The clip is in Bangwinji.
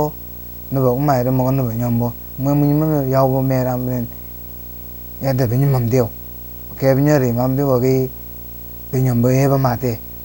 nubo ti mairi, moki nubo nyombo, mwe mwa nyimomme yau bo merang binen, yadda ba nyimom tiye kebo nyori nuboki ba nyombo ye bo matiye,